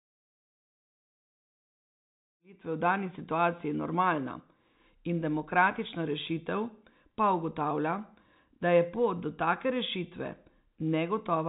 predsedstvo meni, da bi bile predčasne volitve v dani situaciji normalna in demokratična rešitev, pa ugotavlja, da je pot do take rešitve negotova